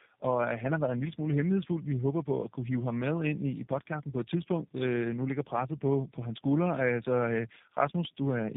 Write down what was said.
og han har været en lille smule hemmelighedsfuld. Vi håber på at kunne hive ham med ind i, i podcasten på et tidspunkt. Øh, nu ligger presset på, på hans skuldre. Øh, så øh, Rasmus, du er